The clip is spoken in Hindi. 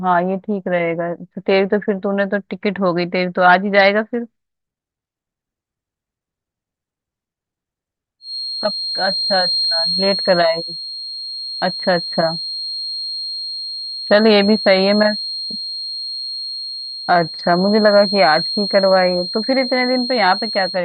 हाँ ये ठीक रहेगा तो तेरी तो फिर तूने तो टिकट हो गई तेरी तो आज ही जाएगा फिर कब अच्छा अच्छा लेट कराएगी अच्छा अच्छा चल ये भी सही है मैं अच्छा मुझे लगा कि आज की करवाई है तो फिर इतने दिन पे यहाँ पे क्या करेगा